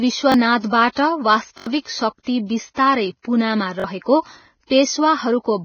विश्वनाथबाट, वास्तविक शक्ति बिस्तारै पुनामा रहेको पेसवाहरूको